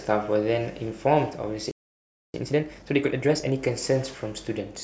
staff were then informed of the incident so they could address any concerns from students